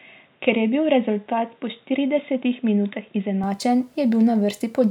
Ker je bil rezultat po štiridesetih minutah izenačen, je bil na vrsti